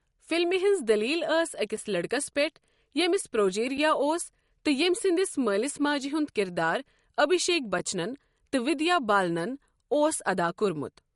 فلمہِ ہنٛز دلیٖل ٲس أکِس لڑکَس پٮ۪ٹھ ییمِس پروجیریا اوس تہٕ ییمۍ سنٛدس مٲلِس ماجہِ ہُنٛد کردار ابھیشیک بچنَن تہٕ ودیا بالنَن اوس ادا کوٚرمُت۔